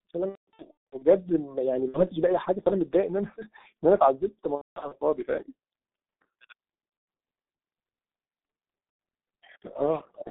عشان انا اخدته وبجد ما- يعني ما عملتش بيه اي حاجه فانا متضايق ان انا ان انا اتعذبت مرتين على الفاضي فاهم اه